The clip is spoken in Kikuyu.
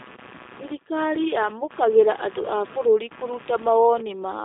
Thirikari yamũkagĩra andũ a bũrũri kũruta mawoni mao.